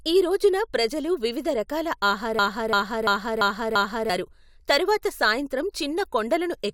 ఈ రోజున ప్రజలు వివిధ రకాల ఆహారాలు, చేస్తారు, తరువాత సాయంత్రం చిన్న కొండలను